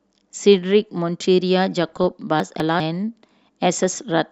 Cedric Monteiro Jacob Ballas and S S